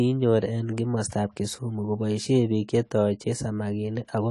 koikinyor eng kimosta ab Kisumu koboishe bik chetochei samakinik ako